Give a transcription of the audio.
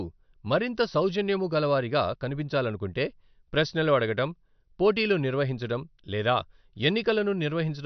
మరింత సౌజన్యముగలవారిగా కనిపించాలనుకుంటే ప్రశ్నలు అడగడం, పోటీలు నిర్వహించడం లేదా ఎన్నికలను నిర్వహించడం